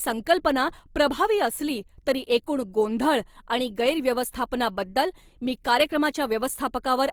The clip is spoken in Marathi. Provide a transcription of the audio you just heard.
संकल्पना प्रभावी असली तरी एकूण गोंधळ आणि गैरव्यवस्थापनाबद्दल मी कार्यक्रमाच्या व्यवस्थापकावर